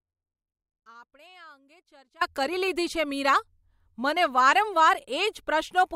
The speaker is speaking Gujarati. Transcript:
કરી લીધી છે મીરા! મને વારંવાર એ જ પ્રશ્નો